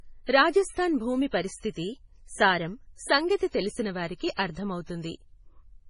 రాజస్థాన్ భూమి పరిస్థితి, సారం సంగతి తెలిసినవారికి అర్ధమవుతుంది.